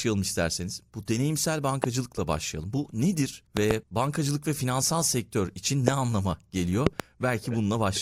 başlayalım isterseniz. Bu deneyimsel bankacılıkla başlayalım. Bu nedir ve bankacılık ve finansal sektör için ne anlama geliyor? Belki bununla